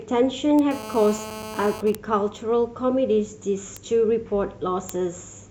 tension have cause agricultural report losses